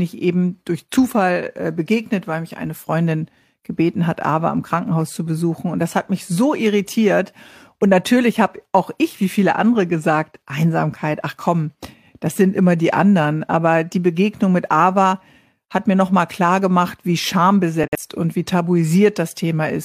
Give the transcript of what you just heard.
ich eben durch Zufall äh, begegnet, weil mich eine Freundin gebeten hat, Ava am Krankenhaus zu besuchen. Und das hat mich so irritiert. Und natürlich habe auch ich, wie viele andere, gesagt, Einsamkeit, ach komm, das sind immer die anderen. Aber die Begegnung mit Ava hat mir nochmal klar gemacht, wie schambesetzt und wie tabuisiert das Thema ist.